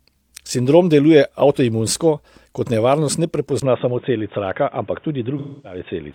Sindrom deluje avtoimunsko, kot nevarnost ne prepozna samo celic raka, ampak tudi druge celice.